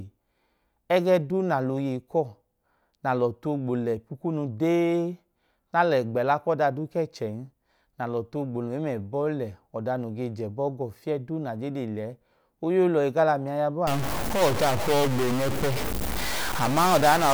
Ẹge duu naloyi kọọ na lọtuogbole ipuku dee na gbẹla kẹla kẹchẹn na lọtu ogbo mem’ẹbọ le oda noge jebo go fieduu na je le lẹẹ oyeyi olọhi galamia yọbọọ an ohuọtu a kọyọ gbo inẹpẹ ama ọdan ya na